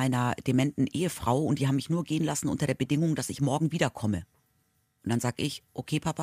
meiner dementen Ehefrau und die haben mich nur gehen lassen unter der Bedingung, dass ich morgen wiederkomme. Und dann sage ich, okay Papa,